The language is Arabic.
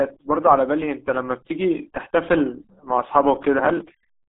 كانت برضه على بالي انت لما بتيجي تحتفل مع اصحابك كده هل